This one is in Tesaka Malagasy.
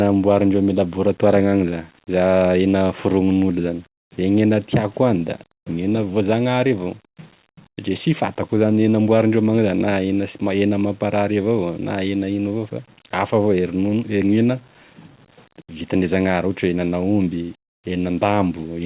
amboarindreo ame laboratoara gnagny za, iza hena forognon'e olo zany fa e hena tiako hoagny da gne hena voajagnahary evao, satria sy fantako izany hena amboarindreo amignagny zany na hena sy- mamparary evao na hena ino evao, fa hafa vao e ronono hena vitan'e zagnahary, ohatra hoe henan'aomby, henan-dambo,